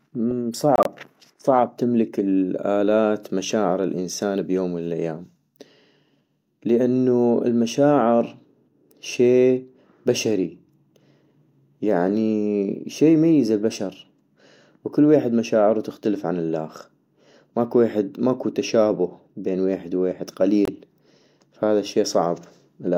امم صعب صعب تملك الالات مشاعر الانسان بيوم من الايام لانو المشاعر شي بشري يعني شي يميز البشر، وكل ويحد مشاعرو تختلف عن الخ ماكوويح-ماكو تشابه بين ويحد وويحد قليل فهذا الشي صعب